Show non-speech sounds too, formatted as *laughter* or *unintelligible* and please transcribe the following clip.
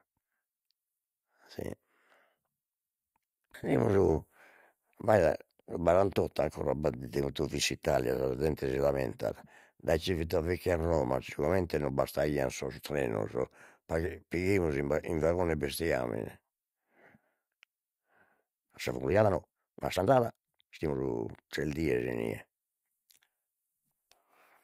si *hesitation* 'idimus abbaida su barantotto ancora *unintelligible* Italia sa zente si lamentat dai Civitavecchia a Roma sigomente non bastaian sos trenos *hesitation* pighemus in in vagone bestiamine, a sa furriada no, ma a s'andada fimus tres dies inie,